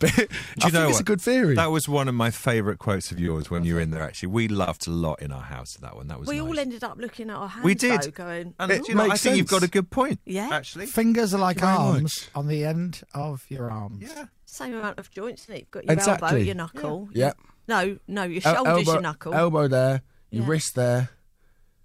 bit. Do you I know? Think it's a good theory. That was one of my favourite quotes of yours when you were in there. Actually, we laughed a lot in our house at that one. That was. We nice. all ended up looking at our hands. We did. Though, going, and it you know, I think you've got a good point. Yeah, actually, fingers are like arms on the end of your arms. Yeah. Same amount of joints in it. You've got your exactly. elbow, your knuckle. Yeah. yeah. No, no, your shoulder's El elbow, your knuckle. Elbow there, your yeah. wrist there.